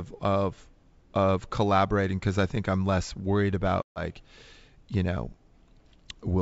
of of of collaborating because I think I'm less worried about like, you know, will